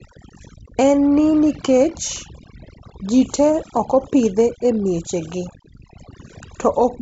en ni nikech jii te ok opidhe e mieche gi to ok